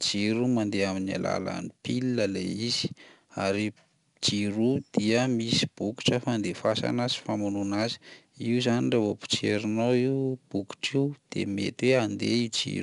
jiro mandeha amin'ny alalan'ny pile lay izy ary jiro io dia misy bokotra fandefasana sy famonoana azy, io zany raha vao potserinao io bokotra io de mety hoe handeha io jiro